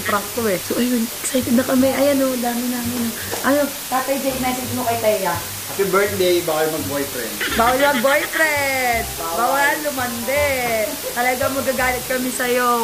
prank to eh. So, ayun, excited na kami. Ayan, oh, dami namin. Oh. Ano, Tatay Jake, message mo kay Taya. Happy birthday, bawal mag-boyfriend. Bawal mag-boyfriend! Bawal. bawal lumande! Talaga magagalit kami sa'yo.